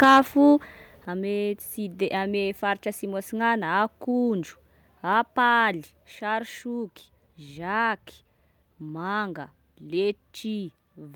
ame sud- amy faritsa asimo asinana, akondro, apaly, sarisoky, zaky, manga, letsia,